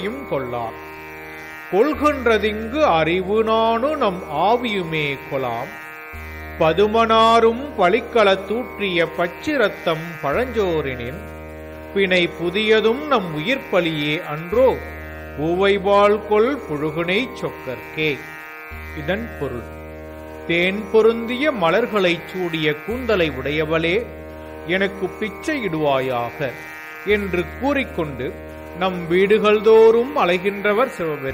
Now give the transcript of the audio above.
கொள்ளார் கொள்கின்றதிங்கு அறிவு நானு நம் ஆவியுமே கொலாம் பதுமனாரும் பழிக்கள தூற்றிய பச்சிரத்தம் பழஞ்சோரினின் பிணை புதியதும் நம் உயிர்ப்பலியே அன்றோ ஊவைவாள் கொள் புழுகனை சொக்கர்க்கே இதன் பொருள் தேன் பொருந்திய மலர்களைச் சூடிய கூந்தலை உடையவளே எனக்கு இடுவாயாக என்று கூறிக்கொண்டு நம் வீடுகள் தோறும் அலைகின்றவர் சிவபெருமான்